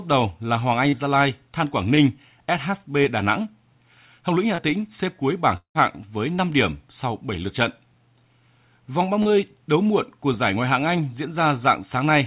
đầu là Hoàng Anh Gia Lai, Than Quảng Ninh, SHB Đà Nẵng. Hồng Lĩnh Hà Tĩnh xếp cuối bảng hạng với 5 điểm sau 7 lượt trận. Vòng 30 đấu muộn của giải ngoại hạng Anh diễn ra dạng sáng nay